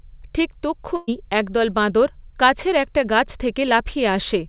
ঠিক তক্ষুনি একদল বাঁদর, কাছের একটা গাছ থেকে লাফিয়ে আসে।